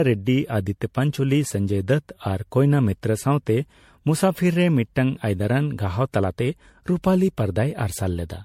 ᱨᱮᱰᱰᱤ, ᱟᱫᱤᱛᱛᱚ ᱯᱟᱧᱪᱳᱞᱤ, ᱥᱚᱧᱡᱚᱭ ᱫᱚᱛᱛᱚ ᱟᱨ ᱠᱳᱭᱮᱱᱟ ᱢᱤᱛᱨᱚ ᱥᱟᱣᱛᱮ ᱢᱩᱥᱟᱯᱷᱤᱨ ᱨᱮ ᱢᱤᱫᱴᱟᱝ ᱟᱹᱭᱫᱟᱨᱟᱱ ᱜᱟᱦᱟᱣ ᱛᱟᱞᱟᱛᱮ ᱨᱩᱯᱟᱹᱞᱤ ᱯᱚᱨᱫᱟᱭ ᱟᱨᱥᱟᱞ ᱞᱮᱫᱟ ᱾